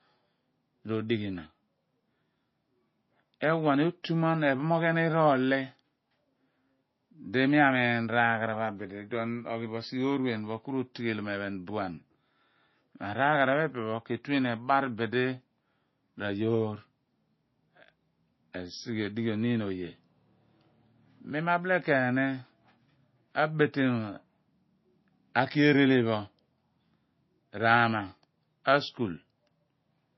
rodighina ewa ni otunan eephomoghan irol ni di mi amiin raaghara abidi adipho oghi bo osighe ooruen ku rotighelom ephen buan eeghare pho epe pho ke ruu ni ebar bieli r'ayoor esighe edighi oniin oye mi ma bile keeni abetenu akei ereele pho raama askul